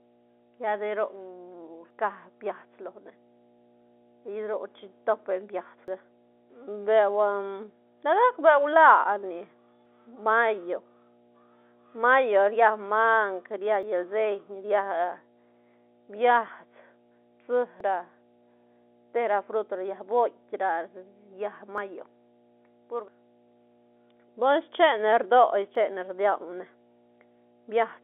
lla de roc rca biats lone lla de roc chi top beñ biats ga beu la gac beu laa nic mayo- mayo ria mang ria llalseñ ria biats, psi ra, te ra frut ria boit ra ria mayo pur, pues chene rdo ish chene rdiau ne biats